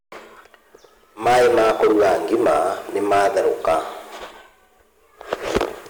Maaĩ ma kũruga ngima nĩ matherũka.